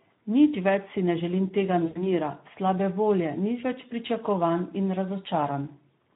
Nič več si ne želim tega nemira, slabe volje, nič več pričakovanj in razočaranj.